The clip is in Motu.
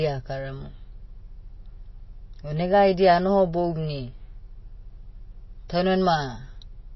akaramu. O nega aidia anohoboum ni, taunimanima,